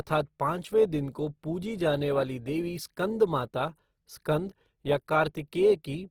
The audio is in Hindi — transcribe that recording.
अर्थात् पांचवें दिन को पूजी जाने वाली देवी स्कंदमाता, स्कंद या कार्तिकेय की